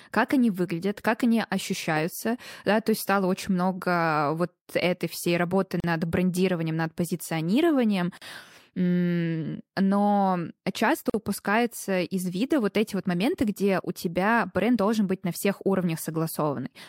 как они выглядят, как они ощущаются, да, то есть стало очень много вот этой всей работы над брендированием, над позиционированием, но часто упускается из вида вот эти вот моменты, где у тебя бренд должен быть на всех уровнях согласованный.